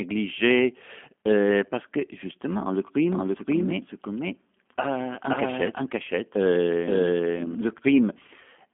négligée, euh, parce que justement, le crime se commet euh, en cachette. le crime